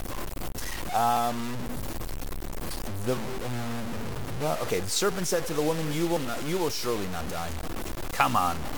Um, the uh, bu- bu- bu- okay, the serpent said to the woman, "You will not, you will surely not die. Come on,